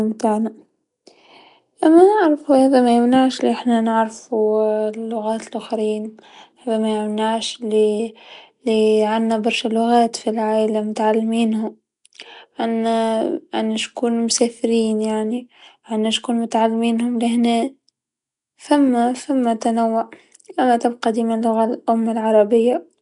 متاعنا، أما نعرفو هذا مايمنعش لحنا نعرفو لللغات لوخرين، هذا ما يمنعش لي، لي عندنا برشا لغات في العايله متعلمينهم، عندنا عندنا شكون مسافرين يعني، عندنا شكون متعلمينهم غي هنا، فما فما تنوع، أما تبقى ديما اللغه الأم العربيه